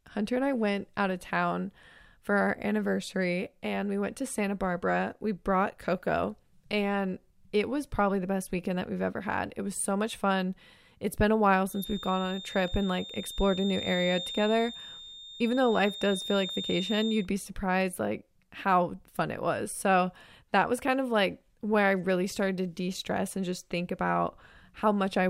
Hunter and I went out of town for our anniversary and we went to Santa Barbara. We brought Coco and it was probably the best weekend that we've ever had. It was so much fun. It's been a while since we've gone on a trip and like explored a new area together. Even though life does feel like vacation, you'd be surprised like how fun it was. So that was kind of like where I really started to de stress and just think about how much I